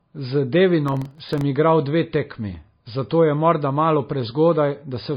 Z Devinom sem igral dve tekmi, zato je morda malo prezgodaj, da se